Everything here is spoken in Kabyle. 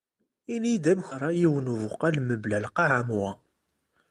Ini-yi-d amek ara yiwen ubuqal mebla lqaɛ am wa.